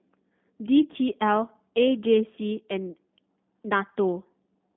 D T L A J C and NATO